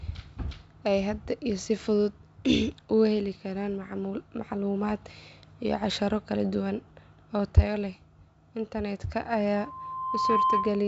ay hadda si fudud uga heli karaan macluumaad iyo casharro kala duwan oo tayo leh. Internetka ayaa u suurtageliyey